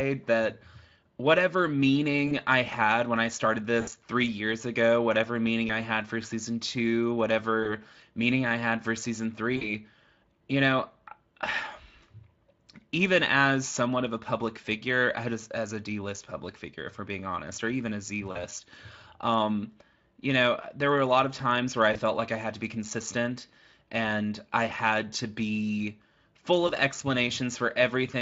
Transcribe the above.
that whatever meaning I had when I started this three years ago, whatever meaning I had for season two, whatever meaning I had for season three, you know even as somewhat of a public figure, as, as a D list public figure, if we're being honest, or even a Z list, um, you know, there were a lot of times where I felt like I had to be consistent and I had to be full of explanations for everything